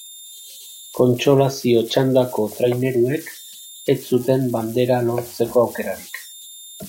Kontsolazio txandako traineruek ez zuten bandera lortzeko aukerarik.